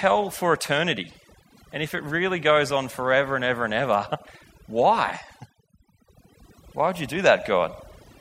hell for eternity? And if it really goes on forever and ever and ever, why? Why would you do that, God?